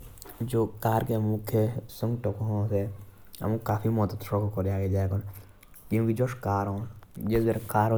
जो कार के मुख्य उपयोग हा। क्योंकि जेस भर कार